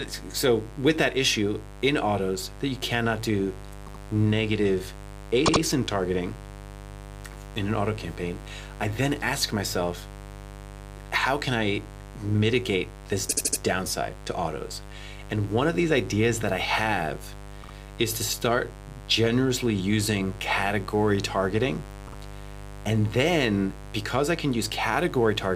th- so with that issue in autos that you cannot do negative ASIN targeting in an auto campaign, I then ask myself, how can I mitigate this downside to autos? And one of these ideas that I have is to start generously using category targeting. And then, because I can use category